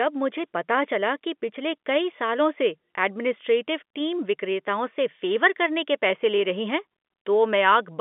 मुझे पता चला कि पिछले कई सालों से एडमिनिस्ट्रेटिव टीम विक्रेताओं से फ़ेवर करने के पैसे ले रही है तो मैं आग